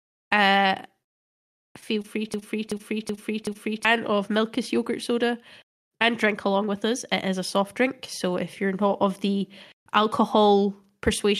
uh, feel free to can of Milkis yogurt soda and drink along with us. It is a soft drink, so if you're not of the alcohol persuasion,